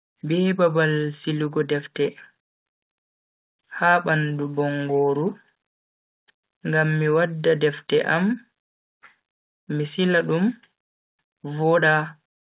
be babal silugo defte ha bandu bongoru ngam MI wadda defte am mi sila dum voda